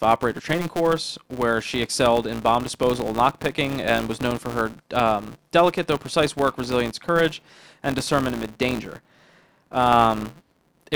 operator training course, where she excelled in bomb disposal and lock picking and was known for her um, delicate though precise work, resilience, courage, and discernment amid danger. Um, it